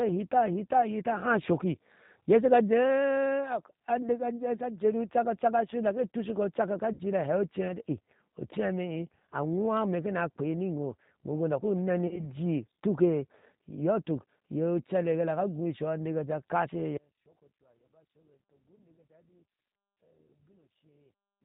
hita hita hita ha soki iye shika jeeh aneke jeeh sa jeki cake a shai a dake tushuko u chake ka jir a hee uchele eti, i ocheme a who imekina kwe ni whoo uclaku neni iji tuke iyotuk iye uclee alaka cui ishoho aneke aje akishiye a shoke cuha iye aba soke to goo uneke asa hee eti ubin oshi eye